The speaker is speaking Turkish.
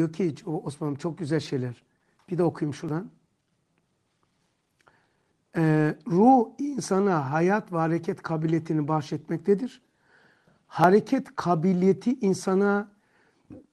Diyor ki o Osman'ım çok güzel şeyler. Bir de okuyayım şuradan. Ee, ruh insana hayat ve hareket kabiliyetini bahşetmektedir. Hareket kabiliyeti insana